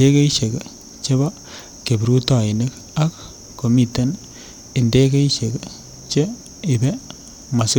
ndegeisiek chebo kiprutoinik ,komiten ndegeisiek che ibe